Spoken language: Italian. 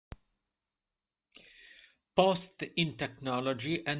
Post in Technology